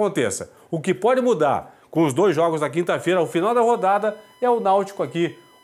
aconteça. O que pode mudar com os dois jogos da quinta-feira, ao final da rodada, é o Náutico aqui